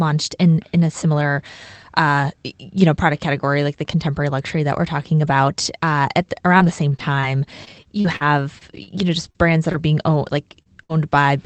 launched in in a similar, uh, you know, product category like the contemporary luxury that we're talking about uh, at the, around the same time. You have you know just brands that are being owned like owned by